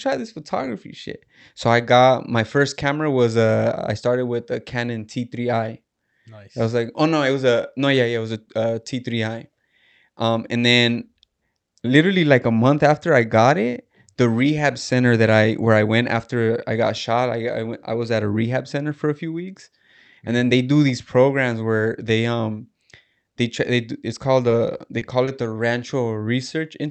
try this photography shit. So I got my first camera was a, I started with a Canon T3i. Nice. I was like, oh no, it was a, no, yeah, yeah, it was a a T3i. Um, and then literally like a month after I got it, the rehab center that I, where I went after I got shot, I, I, went, I was at a rehab center for a few weeks. And then they do these programs where they, um, they try they do, it's called the they call it the Rancho Research